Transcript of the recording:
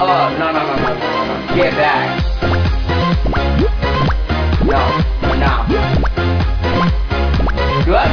up. No, no, no, no, no, no. Get back. No.